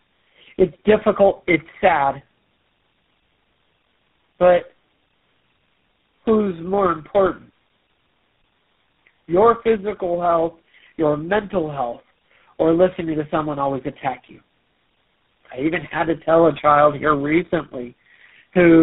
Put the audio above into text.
It's difficult, it's sad, but who's more important? Your physical health, your mental health, or listening to someone always attack you? I even had to tell a child here recently